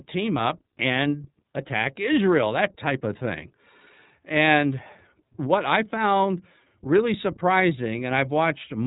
team up and attack Israel, that type of thing. And what I found really surprising, and I've watched